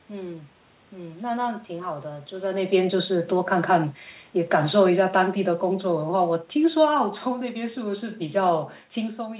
嗯嗯，那那挺好的，就在那边就是多看看，也感受一下当地的工作文化。我听说澳洲那边是不是比较轻松一